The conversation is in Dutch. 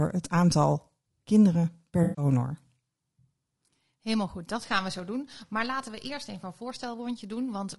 het aantal kinderen per donor. Helemaal goed, dat gaan we zo doen. Maar laten we eerst even een voorstelrondje doen, want